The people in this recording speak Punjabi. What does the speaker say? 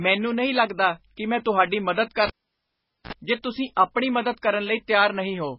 ਮੈਨੂੰ ਨਹੀਂ ਲੱਗਦਾ ਕਿ ਮੈਂ ਤੁਹਾਡੀ ਮਦਦ ਕਰ ਜੇ ਤੁਸੀਂ ਆਪਣੀ ਮਦਦ ਕਰਨ ਲਈ ਤਿਆਰ ਨਹੀਂ ਹੋ।